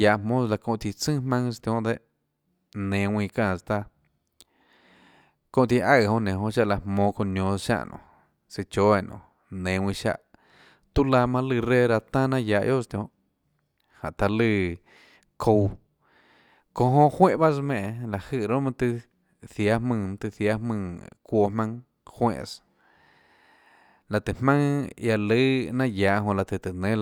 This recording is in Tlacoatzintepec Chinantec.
guiahå jmónâ laã çónhã tíã tsønà jmaønâ tsøã tionhâ dehâ nenå ðuinã çánãs taâ çónhã tíã aøè jonã nénå jonã siáhã laã jmonå çounã nionå ziánhã nonê søã chóâ eínã nonê nenå ðuinã ziáhã søã chóâ eínã nonê nenå ðuinã ziáhã tuâ laã manã lùã reã raâ tanâ nanâ guiahå guiohàs tionhà jánhå taã lùã çouã çounã jonã juénhã bas ménhå láhå jøè ronà mønâ tøhê jiáã jmùnã mønâ tøhê jiáã jmùnã çuoã jmaønâ juénhãs láhå tùhå jmaønâ iã aã lùã nanâ guiahå jonã láhå tùhå tùå táå nénâ